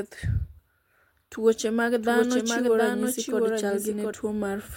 tuoche mag dhano chiwo ranyisi kod chalgi ne tuo mar